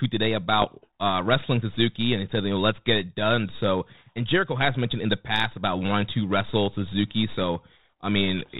tweet today about uh, wrestling Suzuki, and he said, you know, let's get it done. So, and Jericho has mentioned in the past about wanting to wrestle Suzuki. So, I mean,